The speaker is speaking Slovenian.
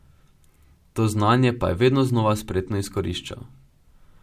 To znanje pa je vedno znova spretno izkoriščal.